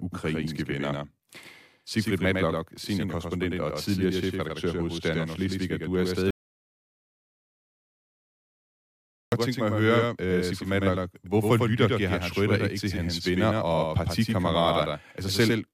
ukrainske venner. Sigfrid Matlock, seniorkorrespondent og tidligere chefredaktør hos Der Schleswig, Du er stadig godt tænke mig at høre, uh, øh, Sigfrid Matlock, hvorfor lytter Gerhard Schröder ikke til hans venner og partikammerater? Altså selv